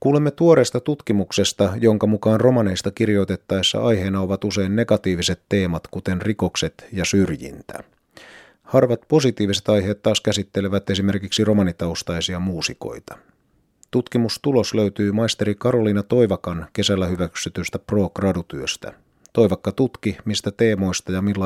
Kuulemme tuoreesta tutkimuksesta, jonka mukaan romaneista kirjoitettaessa aiheena ovat usein negatiiviset teemat, kuten rikokset ja syrjintä. Harvat positiiviset aiheet taas käsittelevät esimerkiksi romanitaustaisia muusikoita. Tutkimustulos löytyy maisteri Karolina Toivakan kesällä hyväksytystä pro-gradutyöstä. Toivakka tutki, mistä teemoista ja